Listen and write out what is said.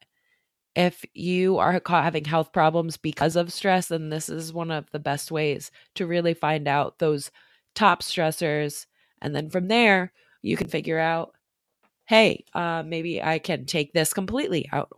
if you are having health problems because of stress, then this is one of the best ways to really find out those top stressors. And then from there, you can figure out hey, uh, maybe I can take this completely out,